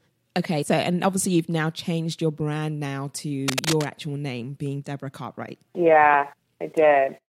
Okay, so and obviously you've now changed your brand now to your actual name being Deborah Cartwright. Yeah, I did.